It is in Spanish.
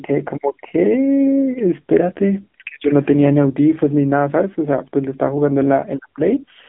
quedé como, ¿qué? Espérate, porque yo no tenía ni audífonos ni nada, ¿sabes? O sea, pues lo estaba jugando en la, en la Play,